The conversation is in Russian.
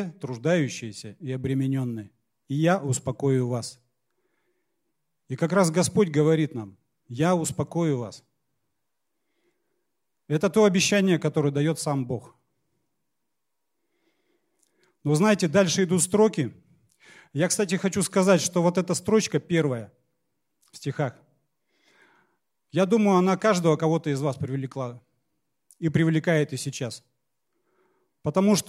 труждающиеся и обремененные, и я успокою вас. И как раз Господь говорит нам, я успокою вас. Это то обещание, которое дает сам Бог. Но знаете, дальше идут строки. Я, кстати, хочу сказать, что вот эта строчка первая в стихах, я думаю, она каждого кого-то из вас привлекла и привлекает и сейчас. Потому